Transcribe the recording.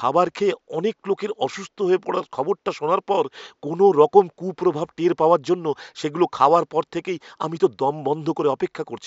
খাবার খেয়ে অনেক লোকের অসুস্থ হয়ে পড়ার খবরটা শোনার পর কোনওরকম কুপ্রভাব টের পাওয়ার জন্য সেগুলো খাওয়ার পর থেকেই আমি তো দম বন্ধ করে অপেক্ষা